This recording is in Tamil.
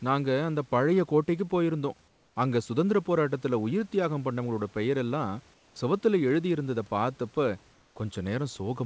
நாங்க அந்த பழைய கோட்டைக்கு போயிருந்தோம், அங்க சுதந்திரப் போராட்டத்துல உயிர்த் தியாகம் பண்ணவங்களோட பெயர் எல்லாம் சுவத்துல எழுதியிருந்தத பார்த்தப்ப கொஞ்ச நேரம் சோகமா